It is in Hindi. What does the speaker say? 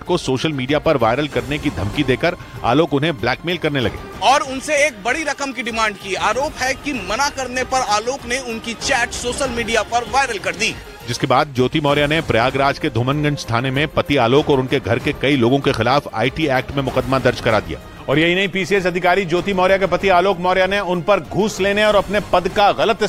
को सोशल मीडिया पर वायरल करने की धमकी देकर आलोक उन्हें ब्लैकमेल करने लगे और उनसे एक बड़ी रकम की डिमांड की आरोप है कि मना करने पर आलोक ने उनकी चैट सोशल मीडिया पर वायरल कर दी जिसके बाद ज्योति मौर्य ने प्रयागराज के धूमनगंज थाने में पति आलोक और उनके घर के कई लोगों के खिलाफ आईटी एक्ट में मुकदमा दर्ज करा दिया और यही नहीं पीसीएस अधिकारी ज्योति मौर्य के पति आलोक मौर्य ने उन पर घूस लेने और अपने पद का गलत